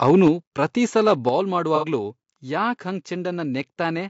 ಅವ್ನು ಪ್ರತೀ ಸಲ ಬೌಲ್ ಮಾಡ್ವಾಗ್ಲೂ ಯಾಕ್ ಹಾಗ್ ಚೆಂಡನ್ನ ನೆಕ್ತಾನೆ?!